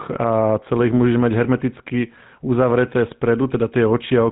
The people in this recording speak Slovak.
a celé ich môžeš mať hermeticky uzavreté spredu, teda tie oči a